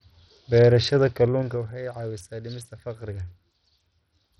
Beerashada kalluunka waxa ay caawisaa dhimista faqriga.